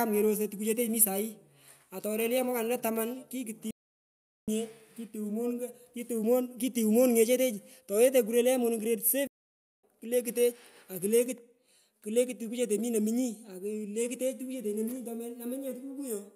kerosoi tukuchetechu mi sahi atorel ye mwakanu po taman kikutiwa monunge kitiwu montakitiwu monunge chetechu towetoi kureloi ye monung grade sepen kule kutech, akulekut takuchete minomunyi akulekutech tokuchete nomunyi tomenamu nyi nye tukuku nyu